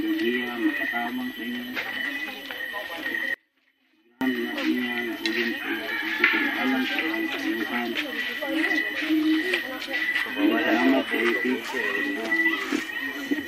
Haiti,